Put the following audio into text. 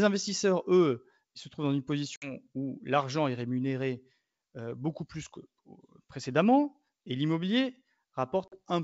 investisseurs, eux, se trouvent dans une position où l'argent est rémunéré beaucoup plus que précédemment et l'immobilier rapporte un